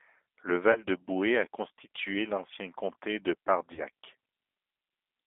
Le val du Bouès a constitué l'ancien comté de Pardiac.